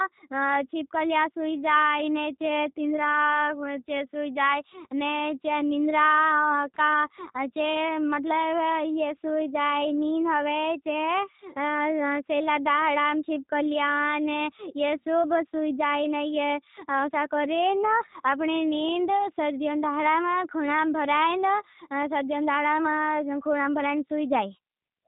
शिपकलिया सुईजाई ने चे तिन्द्राव का चे सुईजाई। ने चे निंद्राव का चे मतलब ये सुईजाई निन हवेचे सेलादाहडाम शिपकल्यान। ये सूब सुईजाईन ये असा करेन। अपने नींद सर्दियोंदाहडाम खुणां भराएन सर्दियोंदाहडाम खुणां भराएन सुईजाई।